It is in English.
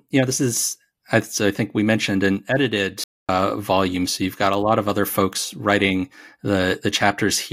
you know, this is as I think we mentioned an edited uh, volume, so you've got a lot of other folks writing the the chapters